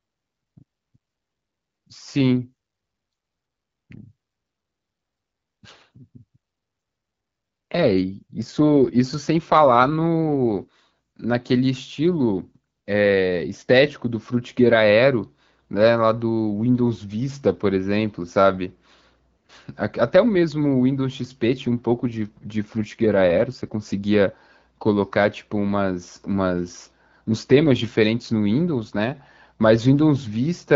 sim. É, e isso, isso sem falar no naquele estilo é, estético do Frutiger Aero, né, lá do Windows Vista, por exemplo, sabe? A- Até o mesmo Windows XP tinha um pouco de, de Frutiger Aero, você conseguia colocar, tipo, umas, umas, uns temas diferentes no Windows, né? Mas o Windows Vista